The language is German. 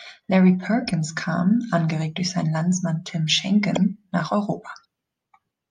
Larry Perkins kam, angeregt durch seinen Landsmann Tim Schenken, nach Europa.